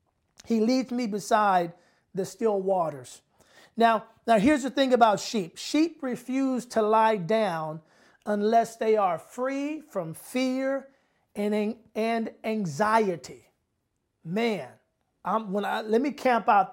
He leads me beside the still waters. Now, now here's the thing about sheep. Sheep refuse to lie down unless they are free from fear and, and anxiety. Man, I'm, when I, let me camp out